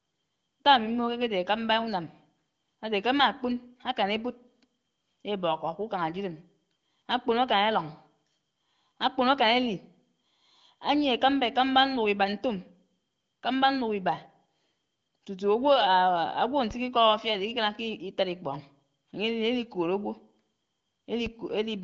Ñták ámi mmògò kékédé ékámbá unám ádé k'ámákpon ákán ébod ébókó k'ukáñ ájíd'm, ákpon ákán élóñ, ákpon ákán élí, ányie ékámbá ékámbá ñnuk íbá ñtom, ékámbá ñnuk íbá tutu ágwo ágwó ñnsíkí kóók áfiá ádé íkíkáráké ítád íkpoñ ányé lí álíkòòd ágwo, élibèn